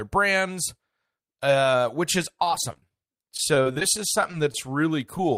brands, uh, which is awesome. So this is something that's really cool.